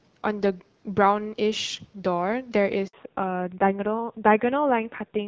on the brownish door there is a diagonal diagonal line cutting